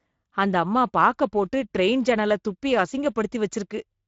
அந்த அம்மா பாக்க போட்டு ட்ரெயின் ஜன்னலத் துப்பி அசிங்கப்படுத்தி வெச்சிருக்கு